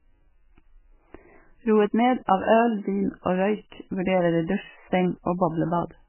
Roet ned av øl, vin og røyk vurderer de dusj, seng og boblebad.